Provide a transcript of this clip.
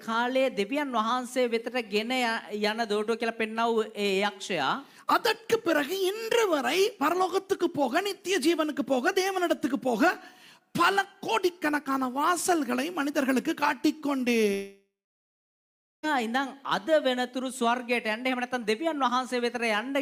කාලයේ දෙවියන් වහන්සේ වෙතට ගෙන යන දොරටුව කියලා පෙන්වව ඒ යක්ෂයා அதற்கு பிறகு இன்று வரை பரலோகத்துக்கு போக நித்திய ஜீவனுக்கு போக தேவனிடத்துக்கு போக பல கோடிக்கணக்கான வாசல்களை மனிதர்களுக்கு காட்டிக்கொண்டே ඉඳං අද වෙනතුරු ස්වර්ගයට යන්න එහෙම නැත්නම් දෙවියන් වහන්සේ වෙතට යන්න